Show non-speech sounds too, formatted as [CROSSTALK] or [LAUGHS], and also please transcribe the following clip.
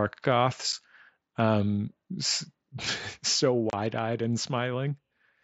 dark goths? um, [LAUGHS] so wide eyed and smiling?